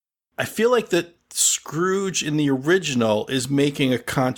I feel like that Scrooge in the original is making a conscious